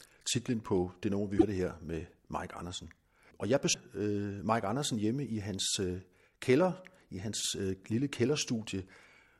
titlen på det nummer, vi hørte her med Mike Andersen. Og jeg øh, Mike Andersen hjemme i hans øh, kælder, i hans øh, lille kælderstudie,